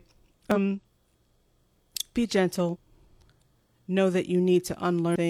um, be gentle. Know that you need to unlearn